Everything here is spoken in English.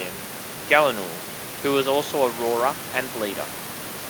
Gallinule who was also a roarer and bleeder.